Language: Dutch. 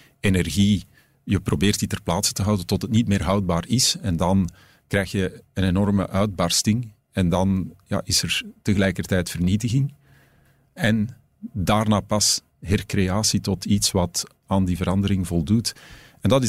energie, je probeert die ter plaatse te houden tot het niet meer houdbaar is. En dan krijg je een enorme uitbarsting. En dan ja, is er tegelijkertijd vernietiging. En daarna pas hercreatie tot iets wat aan die verandering voldoet. En dat is